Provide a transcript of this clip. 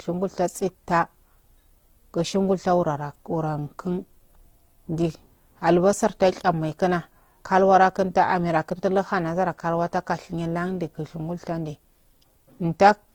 kushungul tuselfa usungul taurara uramkun ndi albasha tai chamo yikuna taura aktrin aura kinta hana zara kaurata kashiye lan ndikushinguk tam nde ndakziyase